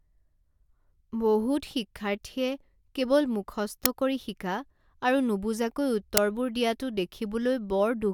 বহুত শিক্ষাৰ্থীয়ে কেৱল মুখস্থ কৰি শিকা আৰু নুবুজাকৈ উত্তৰবোৰ দিয়াটো দেখিবলৈ বৰ